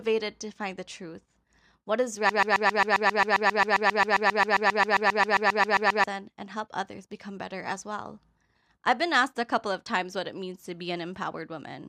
to find the truth, what is person and help others become better as well. I've been asked a couple of times what it means to be an empowered woman.